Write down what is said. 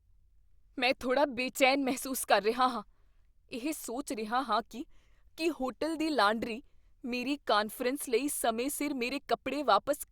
ਮੈਂ ਥੋੜਾ ਬੇਚੈਨ ਮਹਿਸੂਸ ਕਰ ਰਿਹਾ ਹਾਂ, ਇਹ ਸੋਚ ਰਿਹਾ ਹਾਂ ਕੀ ਕੀ ਹੋਟਲ ਦੀ ਲਾਂਡਰੀ ਮੇਰੀ ਕਾਨਫਰੰਸ ਲਈ ਸਮੇਂ ਸਿਰ ਮੇਰੇ ਕੱਪੜੇ ਵਾਪਸ